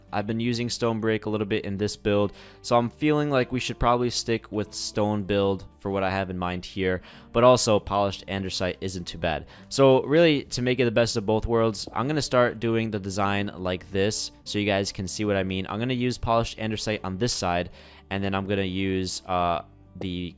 I've been using stone brick a little bit in this build. So I'm feeling like we should probably stick with stone build for what I have in mind here. But also polished andesite isn't too bad. So really to make it the best of both worlds, I'm going to start doing the design like this so you guys can see what I mean. I'm going to use polished andesite on this side and then I'm going to use uh, the